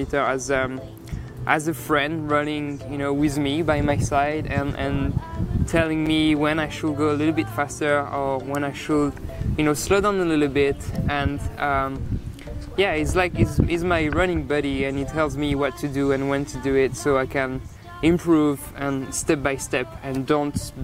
monitor as um, as a friend running you know with me by my side and and telling me when I should go a little bit faster or when I should you know slow down a little bit and. Um, yeah, it's like it's, my running buddy and it tells me what to do and when to do it so I can improve and step by step and don't